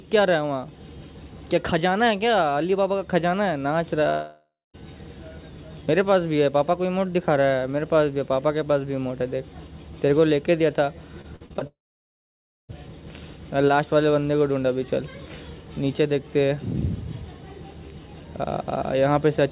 क्या रहा है वहाँ क्या खजाना है क्या अली बाबा का खजाना है नाच रहा है मेरे पास भी है पापा को इमोट दिखा रहा है मेरे पास भी है पापा के पास भी इमोट है देख तेरे को लेके दिया था पता को लास्ट वाले बंदे को ढूंढा भी चल नीचे देखते हैं यहाँ पे से